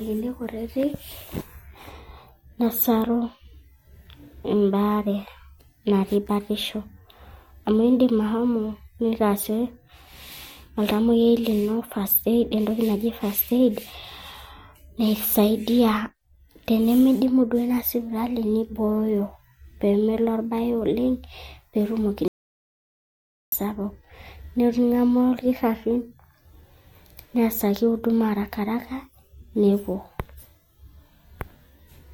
kutitik nesaru embaare natii batisho. Amu iidim ashomo nitaasi oltamoyiai lino first aid entoki naji first aid ,na keisaidia. Tenemidimu duo ina sipitali, nibooyo pemelo orbae oleng',petumokini sapuk. Na eking'amu irkitarrin, neasaki huduma arakiraka, nepuo.